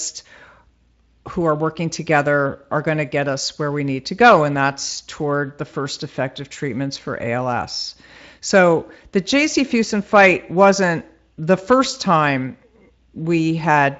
who are working together, are going to get us where we need to go, and that's toward the first effective treatments for ALS. So the Jacifusen fight wasn't the first time we had